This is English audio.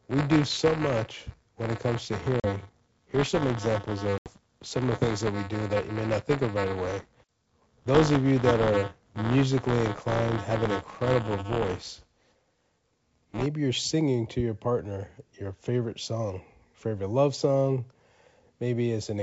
We do so much when it comes to hearing Here's some examples of some of the things that we do that you may not think of right away. Those of you that are musically inclined have an incredible voice. Maybe you're singing to your partner your favorite song, favorite love song. Maybe it's an